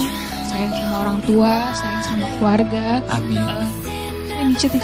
sayang sama orang tua sayang sama keluarga amin Ini eh, cita-cita